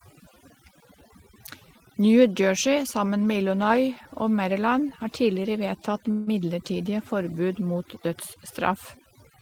New Jersey, sammen med Illinois og Maryland, har tidligere vedtatt midlertidige forbud mot dødsstraff.